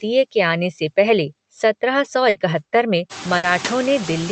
के आने से पहले सत्रह सौ इकहत्तर में मराठों ने दिल्ली